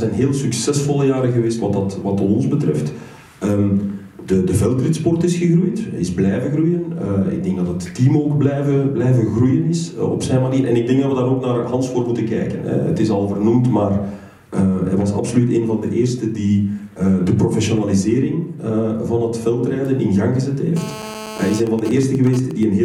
zijn heel succesvolle jaren geweest wat, dat, wat ons betreft. Ehm, de, de veldritsport is gegroeid, is blijven groeien. Eh, ik denk dat het team ook blijven, blijven groeien is eh, op zijn manier. En ik denk dat we daar ook naar Hans voor moeten kijken. Hè. Het is al vernoemd, maar eh, hij was absoluut een van de eerste die de professionalisering van het veldrijden in gang gezet heeft. Hij is een van de eerste geweest die een heel